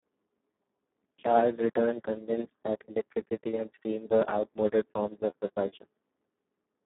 Charles returned convinced that electricity and steam were outmoded forms of propulsion.